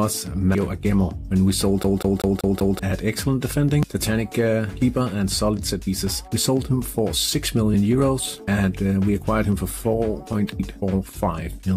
was Matteo Agemo. When we sold at excellent defending, Titanic uh, keeper and solid set pieces, we sold him for 6 million euros and uh, we acquired him for 4.845